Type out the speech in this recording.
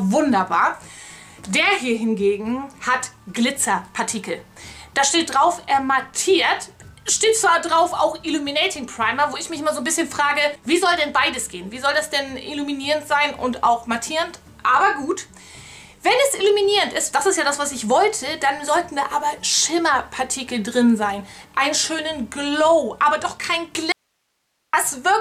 wunderbar. Der hier hingegen hat Glitzerpartikel. Da steht drauf, er mattiert. Steht zwar drauf auch Illuminating Primer, wo ich mich immer so ein bisschen frage, wie soll denn beides gehen? Wie soll das denn illuminierend sein und auch mattierend? Aber gut, wenn es illuminierend ist, das ist ja das, was ich wollte, dann sollten da aber Schimmerpartikel drin sein. Einen schönen Glow, aber doch kein Glitzer. Da ist